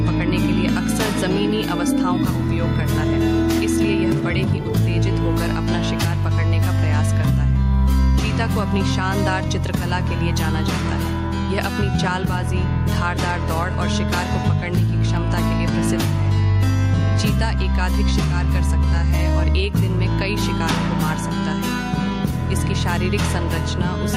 पकड़ने के लिए अक्सर जमीनी अवस्थाओं का उपयोग करता है इसलिए यह बड़े ही उत्तेजित होकर अपना शिकार पकड़ने का प्रयास करता है चीता को अपनी शानदार चित्रकला के लिए जाना जाता है यह अपनी चालबाजी धारदार दौड़ और शिकार को पकड़ने की क्षमता के लिए प्रसिद्ध है चीता एकाधिक शिकार कर सकता है और एक दिन में कई शिकार शारीरिक संरचना उसके